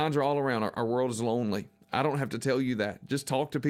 are all around. Our, our world is lonely. I don't have to tell you that. Just talk to